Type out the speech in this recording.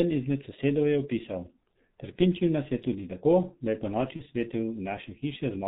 izmed sosedov je opisal: "Trpinčil nas je tudi tako, da je ponoči svetil v naše hiše z